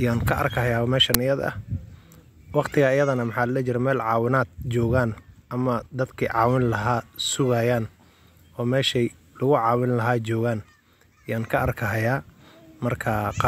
ayan kaaki haya meeshan iyada ah, waqtiga iyada jogan meel cawin oo dadki cawin laha sugayan oo meshey lugucqwini jogan ayan kaarka marka